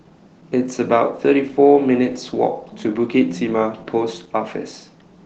It's about thirty four minutes' Walk to Bukit Timah Post Office